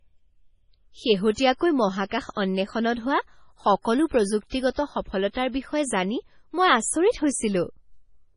শেহতীয়াকৈ মহাকাশ অন্বেষণত হোৱা সকলো প্ৰযুক্তিগত সফলতাৰ বিষয়ে জানি মই আচৰিত হৈছিলোঁ।